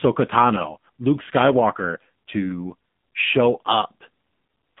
Ahsoka Tano, Luke Skywalker to show up